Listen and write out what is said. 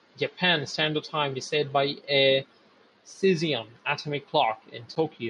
Japan Standard Time is set by a caesium atomic clock in Tokyo.